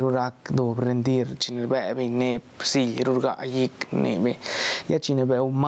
rac doob rendir chine rbe beñ neep siil ru rga llicne rni beñ chine beu